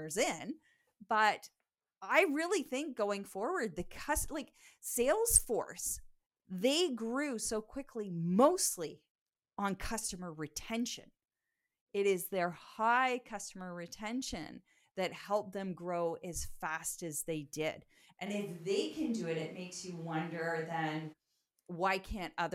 in but i really think going forward the cus like salesforce they grew so quickly mostly on customer retention it is their high customer retention that helped them grow as fast as they did. And if they can do it, it makes you wonder then why can't other